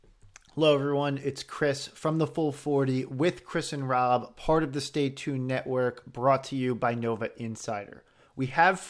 Hello, everyone. It's Chris from the Full 40 with Chris and Rob, part of the Stay Tuned Network, brought to you by Nova Insider. We have for